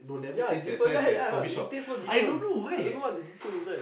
ya different right ya ya it tastes so different I don't know what they put inside